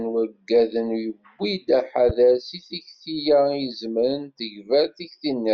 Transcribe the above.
n waggagen, yewwi-d aḥader seg tikti-a i izemren tegber tikti-nniḍen.